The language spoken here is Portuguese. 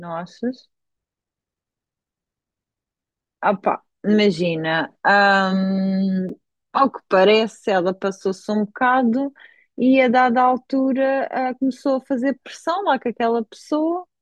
não achas? Ah, pá, imagina, hum, ao que parece, ela passou-se um bocado e a dada altura ah, começou a fazer pressão lá com aquela pessoa